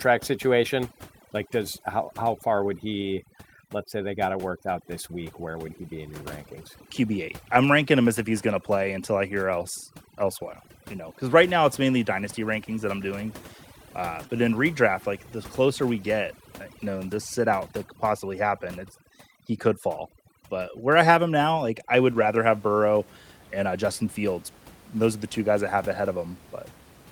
contract situation? Like, does how how far would he? Let's say they got it worked out this week. Where would he be in your rankings? QB eight. I'm ranking him as if he's going to play until I hear else elsewhere. You know, because right now it's mainly dynasty rankings that I'm doing. Uh, but in redraft, like the closer we get, uh, you know, and this sit out that could possibly happen, it's he could fall. But where I have him now, like I would rather have Burrow and uh, Justin Fields. those are the two guys I have ahead of him. But